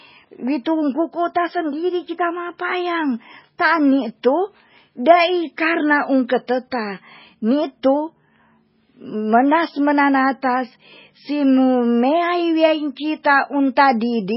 witung kukuta sendiri kita mapakyang taan ni tu dai karena um keketa ni tu menas menanatas si nu neai wiyai kita unta didi